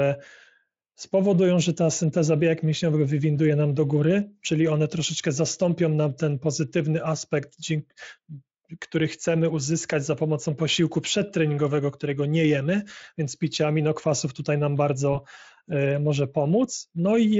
spowodują, że ta synteza białek mięśniowych wywinduje nam do góry, czyli one troszeczkę zastąpią nam ten pozytywny aspekt, który chcemy uzyskać za pomocą posiłku przedtreningowego, którego nie jemy, więc picie aminokwasów tutaj nam bardzo e, może pomóc. No i